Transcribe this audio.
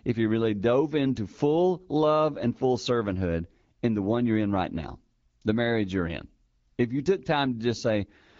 if you really dove into full love and full servanthood in the one you're in right now, the marriage you're in? If you took time to just say,